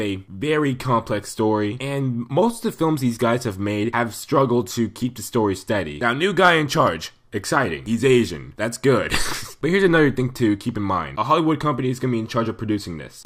a very complex story, and most of the films these guys have made have struggled to keep the story steady. Now, new guy in charge, exciting. He's Asian. That's good. but here's another thing to keep in mind. A Hollywood company is going to be in charge of producing this.